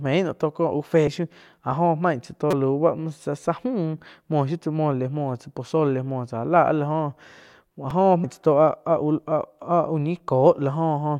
mein nau tó có auh feé shiu áh, áh main tsá tó lau záh müh muo shiu tsá mole, muoh tsá pozole jáh la áh la joh áh jo main tsá toh áh-áh-áh uh ñi kóh lá go